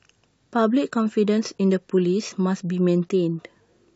public confidence in the Police must be maintained